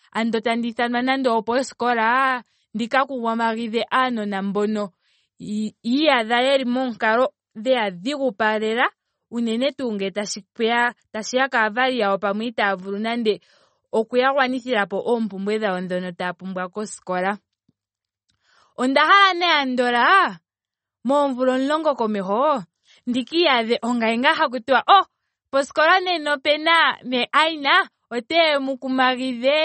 andola tandiithanwa nando oposkola. ndika kumagidhe aanona mbono yiiyadha yeli moonkalo dheya dhigupalela unene tuu ngele tapuya. tashiya kaavali yawo pamwe itaaya vulu nando okuya gwanithilapo oompumbwe dhawo dhoka taya pumbwa koskola. Onda hala nee andola moomvula omulongo komeho ndika iyadhe ongame ngaa haku tiwa oh poskola nena opuna mee aina oteya emu kumagidhe